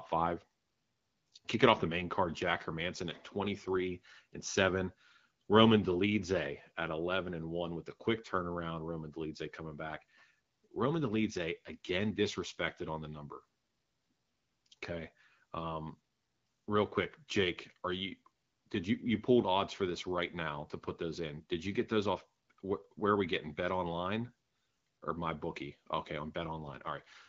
five. Kick it off the main card, Jack Hermansson at 23 and 7. Roman Dolidze at 11 and 1 with a quick turnaround. Roman Dolidze coming back. Roman Dolidze, again, disrespected on the number. Okay. Um, real quick, Jake, are you did you you pulled odds for this right now to put those in? Did you get those off? Wh- where are we getting bet online or my bookie? Okay, on bet online. All right.